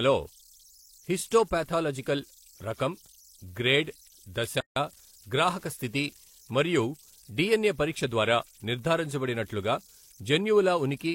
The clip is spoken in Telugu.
హిస్టోపాథలాజికల్ రకం, గ్రేడ్, దశ, గ్రాహక స్థితి మరియు డిఎన్ఏ పరీక్ష ద్వారా నిర్ధారించబడినట్లుగా జన్యువుల ఉనికి